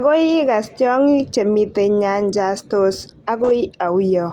Makoi ikas tyong'ik chemitei nyanjas-tos akoi auiyo?